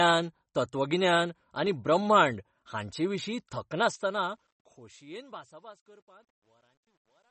तत्वगिन्यान आनी ब्रह्मांड हांचेविशीं थकनासतना खोशयेन भासाभास करपांत वरांचीं वरां